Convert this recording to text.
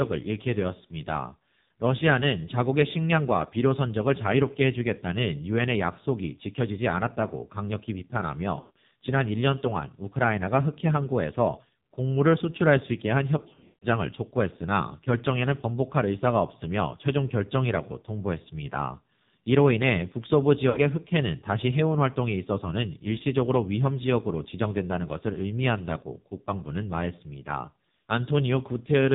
효력을 잃게 되었습니다. 러시아는 자국의 식량과 비료 선적을 자유롭게 해주겠다는 유엔의 약속이 지켜지지 않았다고 강력히 비판하며 지난 1년 동안 우크라이나가 흑해 항구에서 공물을 수출할 수 있게 한 협정 연장을 촉구했으나 결정에는 번복할 의사가 없으며 최종 결정이라고 통보했습니다. 이로 인해 북서부 지역의 흑해는 다시 해운 활동에 있어서는 일시적으로 위험 지역으로 지정된다는 것을 의미한다고 국방부는 말했습니다. 안토니오 구테르